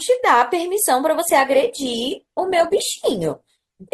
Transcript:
te dá permissão pra você agredir o meu bichinho. Eu